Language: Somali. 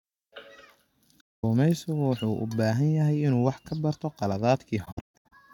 Kalluumeysigu wuxuu u baahan yahay inuu wax ka barto khaladaadkii hore.